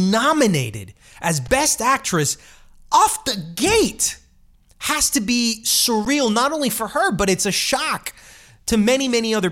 nominated as Best Actress off the gate has to be surreal, not only for her, but it's a shock to many, many other